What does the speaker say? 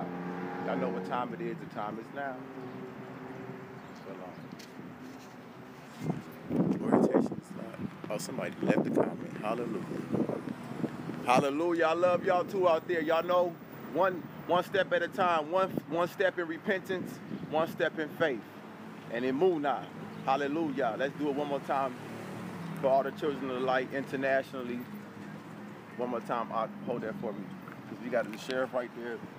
Y'all know what time it is, the time is now. Shalom. Oh, somebody left a comment. Hallelujah. Hallelujah. I love y'all too out there. Y'all know one one step at a time, one one step in repentance, one step in faith. And in now. Hallelujah. Let's do it one more time for all the children of the light internationally. One more time. I'll hold that for me. Because we got the sheriff right there.